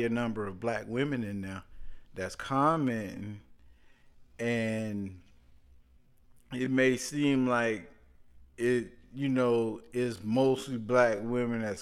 number of black women in there that's commenting, and it may seem like it, you know, it's mostly black women that's